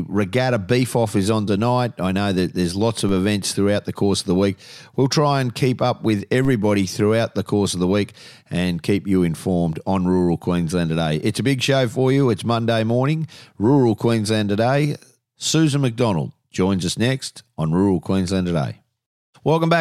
regatta beef off is on tonight. I know that there's lots of events throughout the course of the week. We'll try and keep up with everybody throughout the course of the week and keep you informed on Rural Queensland today. It's a big show for you. It's Monday morning, Rural Queensland today. Susan McDonald joins us next on Rural Queensland today. Welcome back